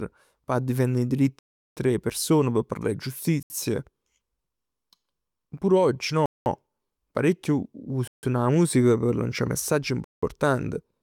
P' difendere 'e diritt d' 'e person. P' parlà 'e giustizia. Pure oggi no? Parecchi usano 'a musica p' lancià messaggi important.